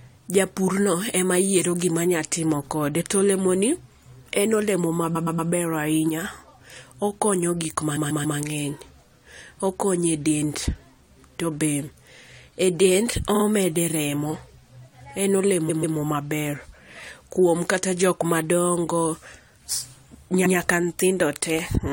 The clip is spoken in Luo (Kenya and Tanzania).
Japur no ema yiero gi ma nya timo kode. To olemo en olemo ma ber ainya okonyo gik mangeny , okonyo e dend to e dend to be e dend omedo eremo. En olemo ma ber kuom kata jok ma dongo nyaka kata nyithindo tee.